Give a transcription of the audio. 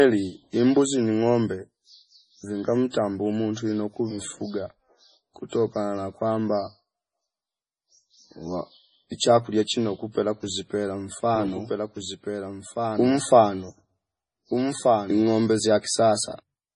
Ikweli imbuzi ni ngombe zi nkamta mbumu twino kuvifuga kutokana na kwamba waa ichakulia chino kupela kuzipela mfano umfano ngomba za kisasa